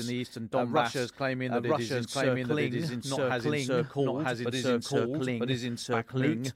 in the eastern Donbass. Uh, Russia is claiming that it is encircling, not has encircled, but is encircling